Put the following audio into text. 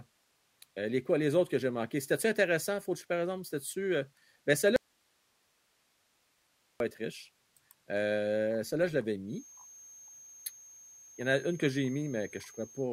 les, quoi, les autres que j'ai manqués. C'était-tu intéressant, faut par exemple? C'était-tu. Ben, celle-là, vas être riche. celle-là, je l'avais mis. Il y en a une que j'ai mis, mais que je ne trouvais